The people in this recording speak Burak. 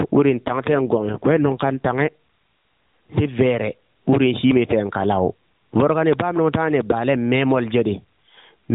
urin tang ten gonghi kwen nuŋ kan tanghe ti vere, urin shimi teen kalau, voro kani baam nuŋ tanghe ni balem memol jeɗi,